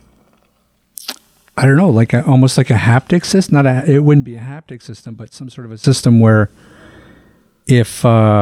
I don't know, like a, almost like a haptic system. Not a, it wouldn't be a haptic system, but some sort of a system where if uh,